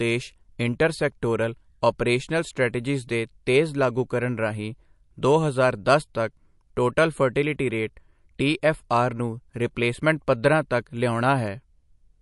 ਉਦੇਸ਼ inter sectoral operational strategies ਦੇ ਤੇਜ਼ ਲਾਗੂਕਰਣ ਰਾਹੀਂ ਦੋ ਹਜ਼ਾਰ ਦਸ ਤੱਕ ਟੋਟਲ ਫਰਟਿਲਿਟੀ ਰੇਟ ਟੀ.ਐਫ.ਆਰ. ਨੂੰ ਰਿਪਲੇਸਮੈਂਟ ਪੱਧਰਾਂ ਤੱਕ ਲਿਆਉਣਾ ਹੈ।